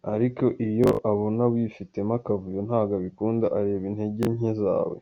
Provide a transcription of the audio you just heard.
Ariko iyo abona wifitemo akavuyo ntago abikunda, areba intege nke zawe.